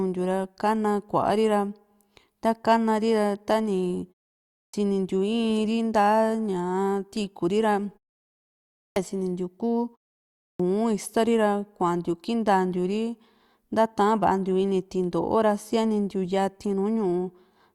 ntiu ra ka´na kuari ra ta ka´na ri ra ta ni sinintiu iri´i nta´a ñaa tiikù ri ra tani sinintiu kuu tuun istari ra kuantiu kintantíuri ntata va´a ntiu ini tinto´o ra siani ya´tintiu nu ñu´u ntiu